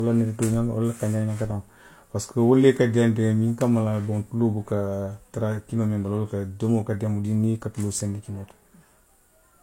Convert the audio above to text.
walla netetuu ňankataŋo, walla kanja ňankataŋo. parisiko wolu le ka diiyaa nte ye ňiŋ kanma la boŋ tuloo buka tara kinoo miŋ bala wo le ka, a tuloo siiyaandi kinoo to.